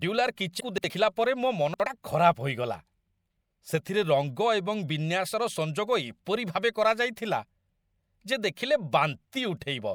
Modular କିଚେନ୍କୁ ଦେଖିଲା ପରେ ମୋ ମନଟା ଖରାପ ହୋଇଗଲା। ସେଥିରେ ରଙ୍ଗ ଏବଂ ବିନ୍ୟାସର ସଂଯୋଗ ଏପରି ଭାବେ କରାଯାଇଥିଲା ଯେ ଦେଖିଲେ ବାନ୍ତି ଉଠେଇବ।